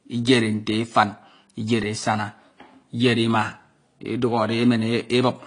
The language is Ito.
eyed e nte asana, eyed asans edukhọde e, emen ebup,